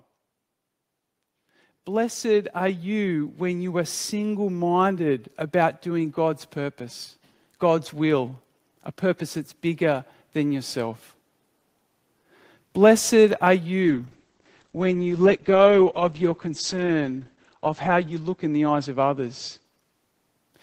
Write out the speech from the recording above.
Blessed are you when you are single minded about doing God's purpose, God's will a purpose that's bigger than yourself. Blessed are you when you let go of your concern of how you look in the eyes of others,